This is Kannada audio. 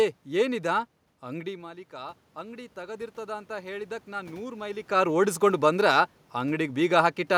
ಏ ಏನಿದ್ ಆಂ? ಅಂಗ್ಡಿ ಮಾಲಿಕ ಅಂಗ್ಡಿ ತಗದಿರ್ತದ ಅಂತ ಹೇಳಿದಕ್ ನಾ ನೂರು ಮೈಲಿ ಕಾರ್ ಓಡಿಸ್ಗೊಂಡ್ ಬಂದ್ರ, ಅಂಗ್ಡಿಗಿ ಬೀಗ ಹಾಕಿಟ್ಟಾರಲಾ.